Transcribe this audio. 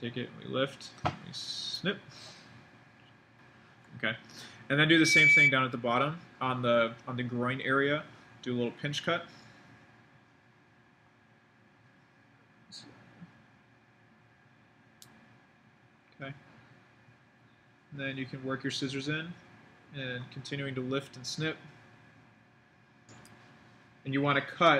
take it, we lift, we snip. Okay. And then do the same thing down at the bottom on the on the groin area. Do a little pinch cut. Okay. And then you can work your scissors in and continuing to lift and snip. And you want to